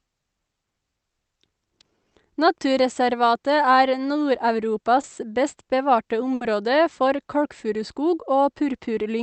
Naturreservatet er Nord-Europas best bevarte område for kalkfuruskog og purpurlyng.